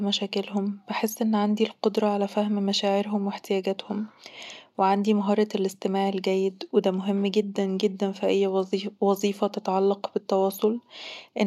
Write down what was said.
مشاكلهم. بحس إن عندي القدرة على فهم مشاعرهم واحتياجاتهم وعندي مهارة الاستماع الجيد، وده مهم جدًا جدا جدا في أي وظيفة تتعلق بالتواصل.